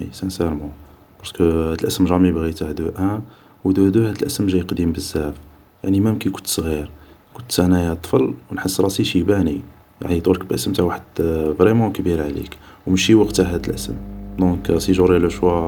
، سانسارمون ، بارسكو هاد لاسم جامي بغيته دو ان ، و دو دو هاد الاسم جاي قديم بزاف ، يعني مام كي كنت صغير كنت انايا طفل نحس راسي شيباني ، يعيطولك باسم تاع واحد فريمون كبير عليك ، و ماشي وقته هاد لاسم ، دونك سي جوري لو شوا